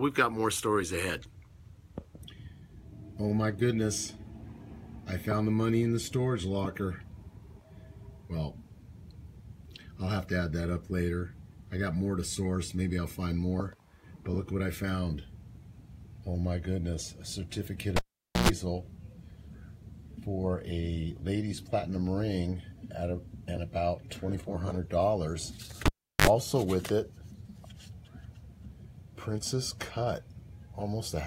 we've got more stories ahead. Oh my goodness. I found the money in the storage locker. Well, I'll have to add that up later. I got more to source. Maybe I'll find more. But look what I found. Oh my goodness, a certificate appraisal for a lady's platinum ring at, a, at about $2,400. Also with it, Princess Cut, almost a